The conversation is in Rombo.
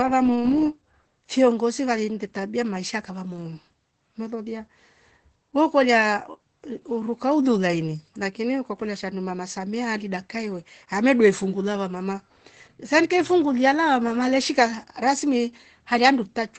ngdwuava momu fiongozi valinde tabia yakawa moumu nalolia ukolia uu eeh urukauola enyi lakini ukokolia shani mama samia hadi dakka iwe amedwefungula lwamama sankefungulia lia wamama leshika rasmi hajadu utatchwevo